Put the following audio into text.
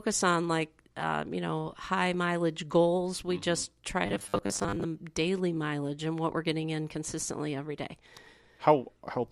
focus on like uh, you know high mileage goals. We mm-hmm. just try to focus on the daily mileage and what we're getting in consistently every day. How how